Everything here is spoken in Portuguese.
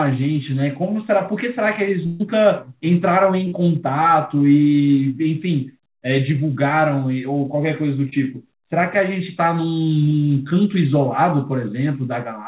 a gente, né? Como será, por que será que eles nunca entraram em contato e, enfim é, divulgaram ou qualquer coisa do tipo. Será que a gente está num, num canto isolado, por exemplo, da